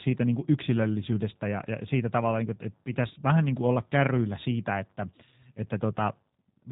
siitä niin kuin yksilöllisyydestä ja, ja siitä tavalla, niin kuin, että pitäisi vähän niin kuin olla kärryillä siitä, että, että tota,